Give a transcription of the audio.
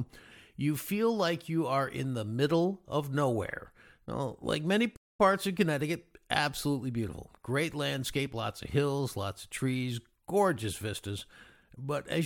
you feel like you are in the middle of nowhere. Now, like many parts of Connecticut, absolutely beautiful. Great landscape, lots of hills, lots of trees, gorgeous vistas. But as